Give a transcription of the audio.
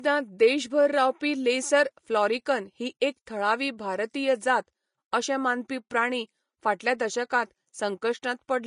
देशभर रावपी lesser florican ही एक थळावी भारतीय जात अशें मानपी प्राणी फाटल्या दशकांत संकश्टांत पडल्या.